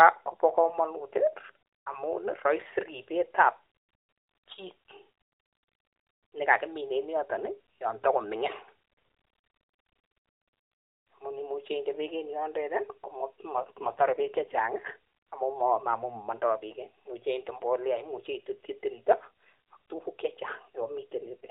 kobo komonut amun Roisin ribetab kit nekakimin en yotok yon tokomingin. Amun imuche indee beek en yotet komotore beek chechang amaun momondoo beek imuche inde mbolea, ak imuche itutyii timdoo tuguuk chechang yon miten yutet.